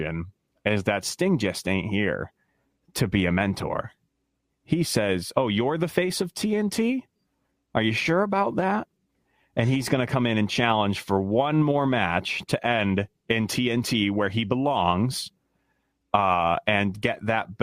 is that Sting just ain't here to be a mentor. He says, Oh, you're the face of TNT? Are you sure about that? and he's going to come in and challenge for one more match to end in TNT where he belongs uh, and get that